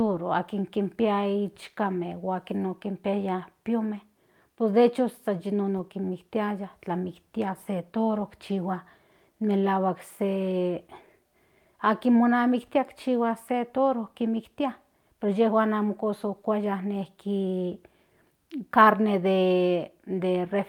toro akin kinpia se in chikame o akin okinpiaya piome pues de hecho san ti non nikinmiktiaya mimiktia se toro chihua melahuak se akin monamiktia chihua se toro kinmiktia pues yejuan amo kosa otkuaya nijki carne de